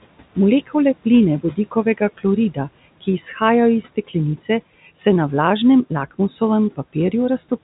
Molekule plina vodikovega klorida, ki izhajajo iz steklenice, se na vlažnem lakmusovem papirju raztopijo